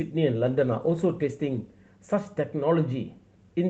Sydney and London are also testing such technology in